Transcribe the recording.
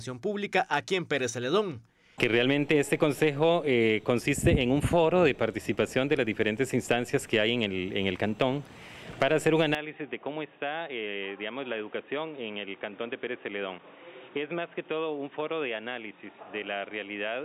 Pública aquí en Pérez Celedón que realmente este consejo eh, consiste en un foro de participación de las diferentes instancias que hay en el, cantón para hacer un análisis de cómo está eh, digamos, la educación en el cantón de Pérez Celedón es más que todo un foro de análisis de la realidad